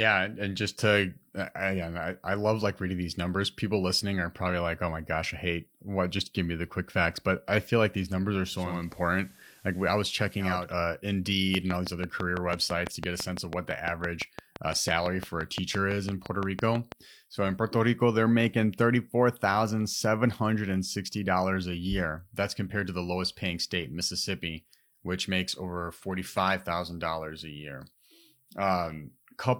Yeah, and just to uh, again, I, I love like reading these numbers. People listening are probably like, "Oh my gosh, I hate what." Just give me the quick facts, but I feel like these numbers are so important. Like I was checking out uh, Indeed and all these other career websites to get a sense of what the average uh, salary for a teacher is in Puerto Rico. So in Puerto Rico, they're making $34,760 a year. That's compared to the lowest paying state, Mississippi, which makes over $45,000 a year. Um, coupled